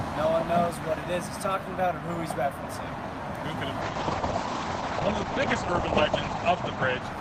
No one knows what it is he's talking about or who he's referencing. Who could it be? One of the biggest urban legends of the bridge